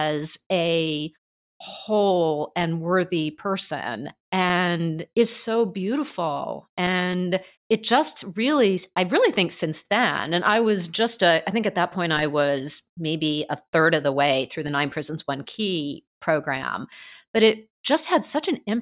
a whole and worthy person and is so beautiful and it just really i really think since then and i was just a i think at that point i was maybe a third of the way through the nine prisons one key program but it just had such an